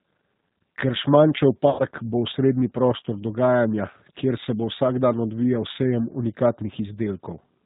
Keršmančev park bo osrednji prostor dogajanja, kjer se bo vsak dan odvijal sejem unikatnih izdelkov.